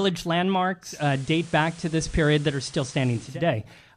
landmarks uh, date back to this period that are still standing today.